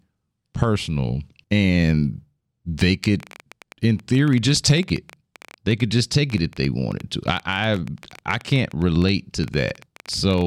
personal, and they could, in theory, just take it. They could just take it if they wanted to. I I, I can't relate to that. So